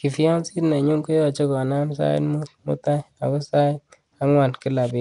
kifyonsit nenyun koyoje konam sait muut mutai agoi sait ang'wan kila